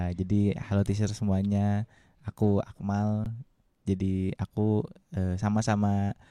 jadi halo teaser semuanya. Aku Akmal jadi aku eh, sama-sama